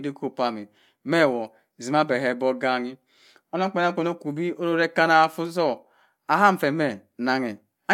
dikop pam eh meyo tsima beh heh ebok ganhi onung kpenang kpen ukwu ubi orere ekana offorr soh ahamfeh meh nenghe